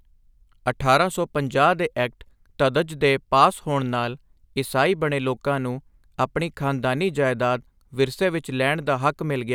ਅਠਾਰਾਂ ਸੌ ਪੰਜਾਹ ਦੇ ਐਕਟ ਧਧਜ਼ ਦੇ ਪਾਸ ਹੋਣ ਨਾਲ ਈਸਾਈ ਬਣੇ ਲੋਕਾਂ ਨੂੰ ਆਪਣੀ ਖਾਨਦਾਨੀ ਜਾਇਦਾਦ ਵਿਰਸੇ ਵਿਚ ਲੈਣ ਦਾ ਹੱਕ ਮਿਲ